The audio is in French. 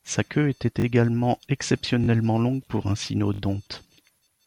Sa queue était également exceptionnellement longue pour un cynodonte.